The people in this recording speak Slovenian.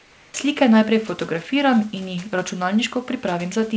Slike najprej fotografiram in jih računalniško pripravim za